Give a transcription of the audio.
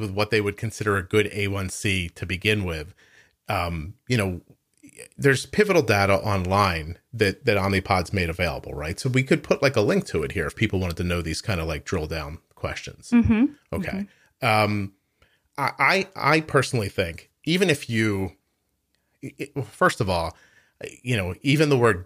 with what they would consider a good A1C to begin with, um, you know, there's pivotal data online that that Omnipod's made available, right? So we could put like a link to it here if people wanted to know these kind of like drill down questions. Mm-hmm. Okay. Mm-hmm. Um, I I personally think even if you it, first of all, you know, even the word